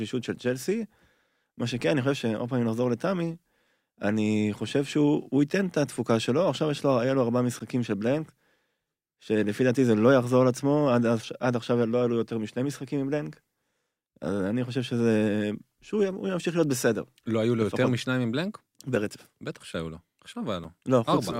התאוששות של צ'לסי. מה שכן, אני חושב שעוד פעם נחזור לתמי, אני חושב שהוא ייתן את התפוקה שלו, עכשיו יש לו, היה לו ארבעה משחקים של בלנק, שלפי דעתי זה לא יחזור על עצמו, עד, עד עכשיו לא היו לו יותר משני משחקים עם בלנק. אז אני חושב שזה, שהוא ימשיך להיות בסדר. לא היו לו לפחות. יותר משניים עם בלנק? ברצף. בטח שהיו לו. עכשיו היה לו. לא, חוץ, מעכשיו.